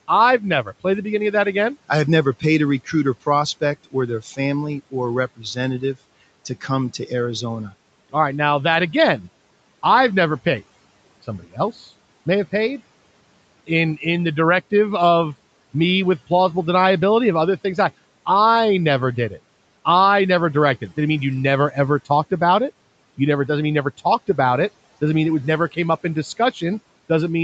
I've never. Play the beginning of that again. I have never paid a recruit or prospect or their family or representative to come to Arizona. All right. Now, that again, I've never paid. Somebody else may have paid in in the directive of me with plausible deniability of other things. I I never did it. I never directed it. Didn't mean you never ever talked about it. You never doesn't mean never talked about it. Doesn't mean it would never came up in discussion. Doesn't mean